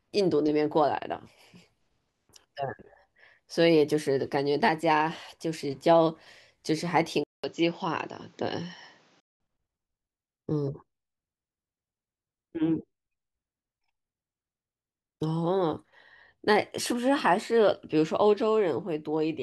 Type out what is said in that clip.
印度那边过来的。所以就是感觉大家就是教，就是还挺国际化的，对，嗯，嗯，哦，那是不是还是比如说欧洲人会多一